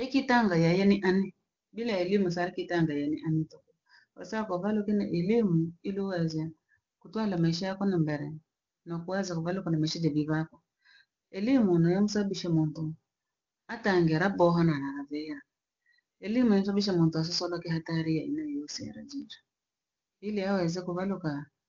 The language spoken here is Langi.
ekitanga yeye ni ani, bila elimu sakitanda yani anito, osako valokine elimu ili uweze kutwara maisha yako na mbere nakuweza kuvaroka na mashajagi vako. Elimu neyamsababisha muntu atangera boha na anaravera. Elimu ensababisha muntu asisoroke hatari yene yose ra jijo ili aweze kubharoka